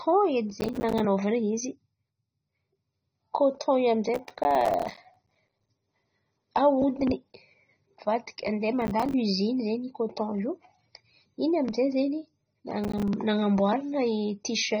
edy zen̈y nan̈anaovana izy. Kôton io amin'zay baka aodin̈y mivadiky, mandeha mandalo iozine zen̈y kôton io, in̈y amin'jay zen̈y nan̈amboarana i